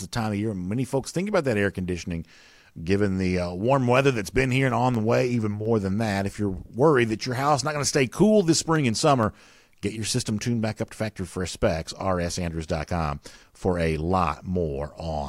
is the time of year many folks think about that air conditioning given the uh, warm weather that's been here and on the way, even more than that. If you're worried that your house not going to stay cool this spring and summer, get your system tuned back up to factory fresh specs, rsandrews.com, for a lot more on